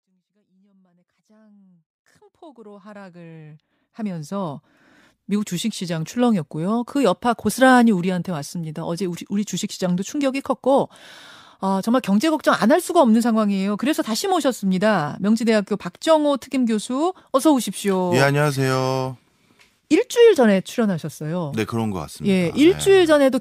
증시가 2년 만에 가장 큰 폭으로 하락을 하면서 미국 주식시장 출렁였고요. 그 여파 고스란히 우리한테 왔습니다. 어제 우리, 우리 주식시장도 충격이 컸고 아, 정말 경제 걱정 안 할 수가 없는 상황이에요. 그래서 다시 모셨습니다. 명지대학교 박정호 특임 교수 어서 오십시오. 예, 안녕하세요. 일주일 전에 출연하셨어요. 네, 그런 것 같습니다. 예, 일주일 네. 전에도